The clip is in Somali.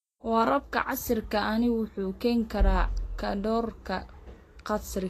Waraabka casriga ahi wuxuu keeni karaa korodhka kharashka.